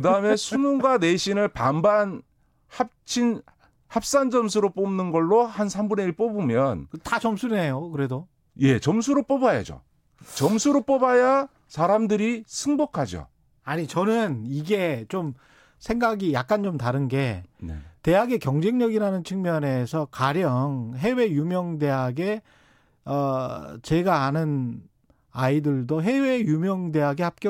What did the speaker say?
그다음에 수능과 내신을 반반 합친 합산 점수로 뽑는 걸로 한 3분의 1 뽑으면 다 점수네요. 그래도. 예, 점수로 뽑아야죠. 점수로 뽑아야 사람들이 승복하죠. 아니, 저는 이게 좀 생각이 약간 좀 다른 게 네. 대학의 경쟁력이라는 측면에서 가령 해외 유명 대학에 어 제가 아는 아이들도 해외 유명 대학에 합격을